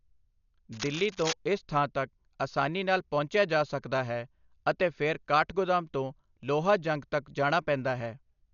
ਦਿੱਲੀ ਤੋਂ ਇਸ ਥਾਂ ਤੱਕ ਆਸਾਨੀ ਨਾਲ ਪਹੁੰਚਿਆ ਜਾ ਸਕਦਾ ਹੈ ਅਤੇ ਫਿਰ ਕਾਠਗੋਦਾਮ ਤੋਂ ਲੋਹਾਜੰਗ ਤੱਕ ਜਾਣਾ ਪੈਂਦਾ ਹੈ।